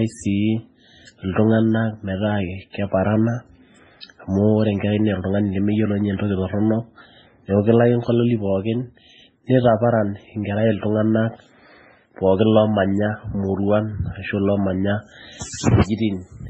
sii iltung'anak metaa keparana amu ore enkerai naa oltung'ani lemeyiolo ninye entoki torrono neeku kelo ake nkaloli pookin nitaparan enkerai iltung'anak pookin loomanya muruan ashu loomanya wuejitin